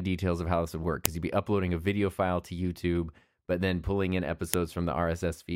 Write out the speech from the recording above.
details of how this would work because you'd be uploading a video file to YouTube, but then pulling in episodes from the RSS feed.